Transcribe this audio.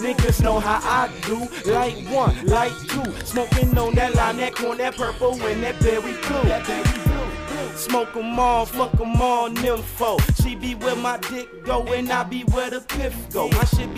niggas know how I do. Light one, light two, smoking on that line, that corn, that purple, and that berry blue. That berry Smoke 'em all, fuck 'em all, nympho. She be where my dick go, and I be where the piff go. My shit be